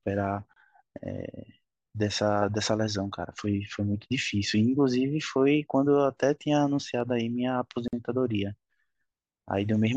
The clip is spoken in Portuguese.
recuperar eh, dessa dessa lesão, cara. Foi foi muito difícil. E, inclusive foi quando eu até tinha anunciado aí minha aposentadoria. Aí do mesmo